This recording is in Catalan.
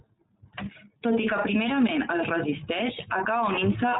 Tot i que primerament es resisteix, acaba unint-se